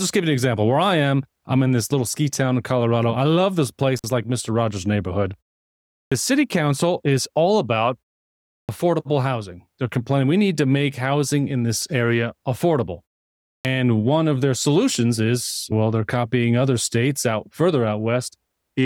just give you an example. Where I am, I'm in this little ski town in Colorado. I love this place. It's like Mr. Rogers' neighborhood. The city council is all about affordable housing. They're complaining we need to make housing in this area affordable. And one of their solutions is, well, they're copying other states out further out west,